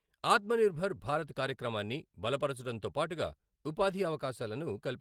ఆత్మనిర్భర్ భారత్ కార్యక్రమాన్ని బలపరచడంతో పాటుగా ఉపాధి అవకాశాలను